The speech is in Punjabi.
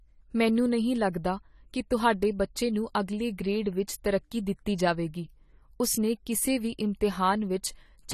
ਮੈਨੂੰ ਨਹੀਂ ਲੱਗਦਾ ਕੀ ਤੁਹਾਡੇ ਬੱਚੇ ਨੂੰ ਅਗਲੇ ਗ੍ਰੇਡ ਵਿੱਚ ਤਰੱਕੀ ਦਿੱਤੀ ਜਾਵੇਗੀ। ਉਸ ਨੇ ਕਿਸੇ ਵੀ ਇਮਤਿਹਾਨ ਵਿੱਚ